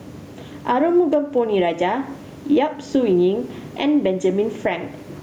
Arumugam Ponnu Rajah Yap Su Yin and Benjamin Frank